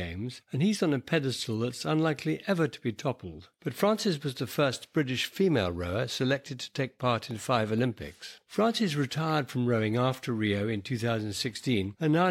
games, and he's on a pedestal that's unlikely ever to be toppled. But Frances was the first British female rower selected to take part in five Olympics. Frances retired from rowing after Rio in 2016 and now